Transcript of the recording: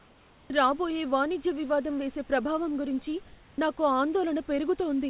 రాబోయే వాణిజ్య వివాదం వేసే ప్రభావం గురించి నాకు ఆందోళన పెరుగుతోంది